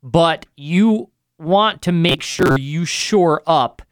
But you want to make sure you shore up